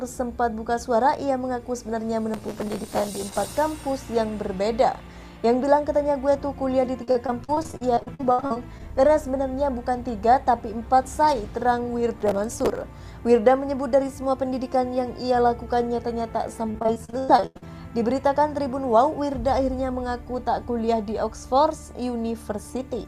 sempat buka suara ia mengaku sebenarnya menempuh pendidikan di empat kampus yang berbeda. Yang bilang katanya gue tuh kuliah di tiga kampus, ya itu bohong. Karena sebenarnya bukan tiga, tapi empat say, terang Wirda Mansur. Wirda menyebut dari semua pendidikan yang ia lakukan nyatanya tak sampai selesai. Diberitakan Tribun Wow, Wirda akhirnya mengaku tak kuliah di Oxford University.